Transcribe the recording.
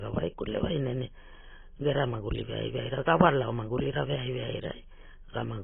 ga wakule waina ne gera maguli veai veai ra ga walao magulira veai veai rai ga